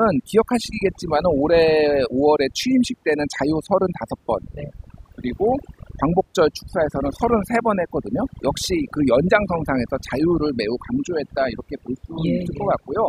번은 기억하시겠지만은 올해 5월에 취임식 때는 자유 서른다섯 번 네. 그리고 광복절 축사에서는 33번 했거든요. 역시 그 연장선상에서 자유를 매우 강조했다 이렇게 볼수 예, 있을 예. 것 같고요.